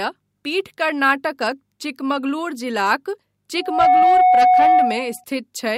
पीठ कर्नाटकक चिकमगलूर जिलाक चिकमगलूर प्रखण्ड मे स्थित छै